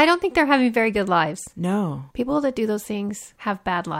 I don't think they're having very good lives. No. People that do those things have bad